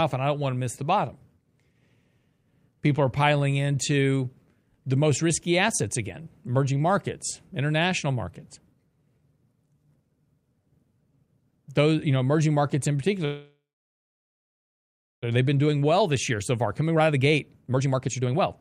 off and i don't want to miss the bottom people are piling into the most risky assets again emerging markets international markets those, you know, emerging markets in particular, they've been doing well this year so far. Coming right out of the gate, emerging markets are doing well.